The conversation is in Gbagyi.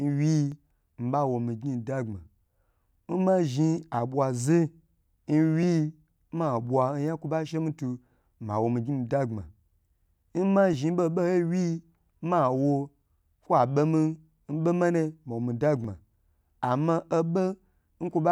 nwi nbawo migyi ndagba nma zhi abwazu nwi ma bwa oyan kwo ba shemitu mowo mi gyn mida gbma nma zhni boboyi nwi mawo kwo be mi bo manayi mowo mida gbma ama obo nkwo ba